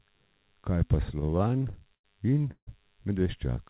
Kaj pa Slovan in Medveščak?